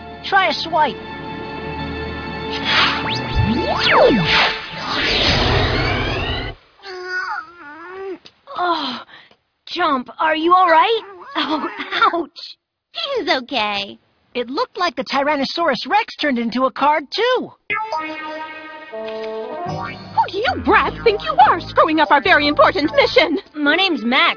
are you all right? Oh, ouch! He's okay. It looked like the Tyrannosaurus Rex turned into a card, too. Who do you brats think you are screwing up our very important mission? My name's Max,